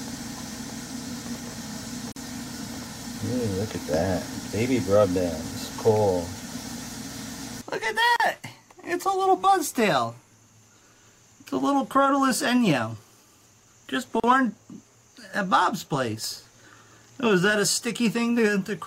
Ooh, look at that. Baby broadbands. Cool. Look at that! It's a little buzztail. It's a little Crotalus enyo. Just born at Bob's place. Oh, is that a sticky thing to, to